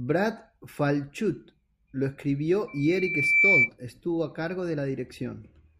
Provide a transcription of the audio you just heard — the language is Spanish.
Brad Falchuk lo escribió y Eric Stoltz estuvo a cargo de la dirección.